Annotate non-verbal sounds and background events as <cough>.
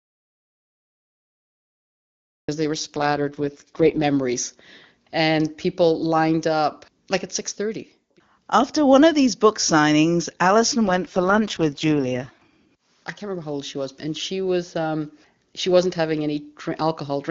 tear because they were splattered with great memories. And people lined up like at 6:30. After one of these book signings, Alison went for lunch with Julia. I can't remember how old she was, and she was um, she wasn't having any drink, alcohol <laughs>